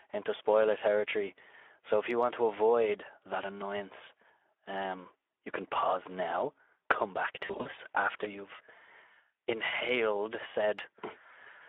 into spoiler territory. So if you want to avoid that annoyance, um, you can pause now, come back to us after you've inhaled said